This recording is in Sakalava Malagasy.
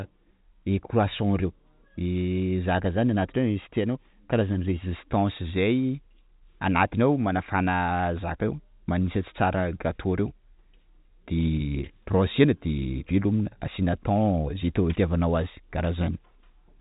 e croissant reo zaka zany anatiny ao, isitrihany ao, karazana résistance zay anatiny ao manafana zaka io, manisatry tsara gateau reo; de bransena de velomina! _x000D_ Asiana temps zay itiavanao azy. _x000D_ Kara zany